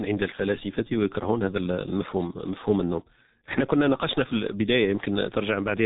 عند الفلاسفه ويكرهون هذا المفهوم مفهوم النوم احنا كنا ناقشنا في البدايه يمكن ترجع بعدين